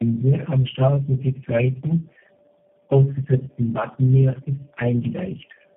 am starken Gezeiten ausgesetzten Wattenmeer ist eingedeicht.